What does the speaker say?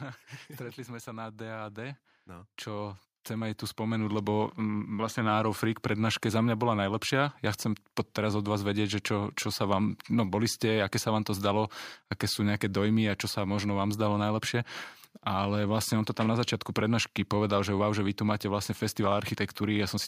stretli sme sa na DAD, no. čo chcem aj tu spomenúť, lebo mm, vlastne na Aero Freak prednáške za mňa bola najlepšia. Ja chcem teraz od vás vedieť, že čo, čo sa vám, no boli ste, aké sa vám to zdalo, aké sú nejaké dojmy a čo sa možno vám zdalo najlepšie ale vlastne on to tam na začiatku prednášky povedal, že wow, že vy tu máte vlastne festival architektúry. Ja som si